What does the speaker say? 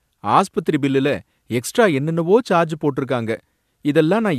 ஆஸ்பத்திரி பில்லுல எக்ஸ்ட்ரா என்னென்வோ சார்ஜ் போட்டிருக்காங்க, இதெல்லாம் நான்